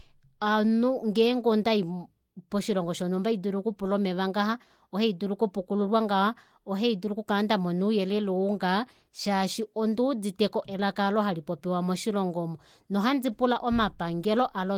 omunhu ngenge ondayi koshilongo shonumba ohaidulu okupula omeva ngaha ohadidulu okupukululwa ngaha ohaidulu okukala ndamona ouyelele ou ngaha shaashi onduuditeko elaka aalo halipopiwa moshilongo omo nohandi pula omapangelo alongele